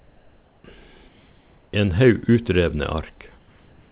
En haug utrevne ark.